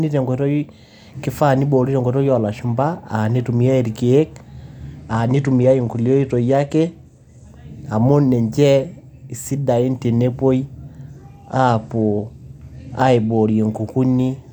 keifaa pee eiboori tenkoitoi oo lashumba. Aaa neitumiai elkeek, aa neitumia inkulie oitoi ake, amu ninche isidain tenepuoi, aapuo aiboorie inkukuni